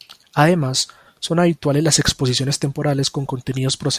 Además, son habituales las exposiciones temporales con contenidos